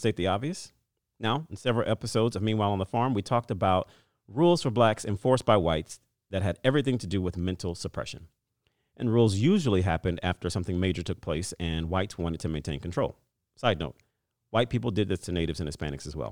state the obvious. Now, in several episodes of Meanwhile on the Farm, we talked about rules for blacks enforced by whites that had everything to do with mental suppression. And rules usually happened after something major took place and whites wanted to maintain control. Side note white people did this to natives and Hispanics as well.